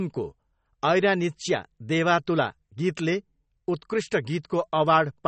फिल्मको 'ऐरानिच्या देवा तुला' गीतले उत्कृष्ट गीतको अवार्ड